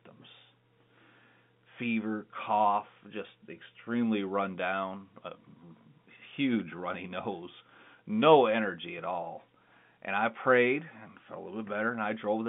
symptoms fever, cough, just extremely run down, uh, huge runny nose, no energy at all. And I prayed and felt a little bit better, and I drove the